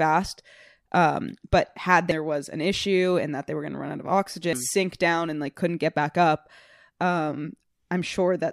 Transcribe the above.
fast um, but had they there was an issue and that they were going to run out of oxygen mm-hmm. sink down and like couldn't get back up um, i'm sure that